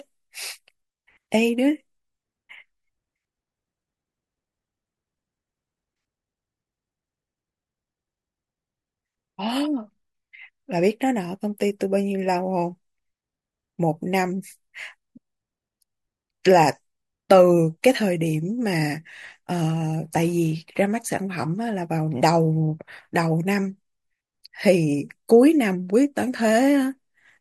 ê đứa Ờ. Là biết nó nợ công ty tôi bao nhiêu lâu không? Một năm là từ cái thời điểm mà ờ, tại vì ra mắt sản phẩm á, là vào đầu đầu năm thì cuối năm quyết toán thuế á,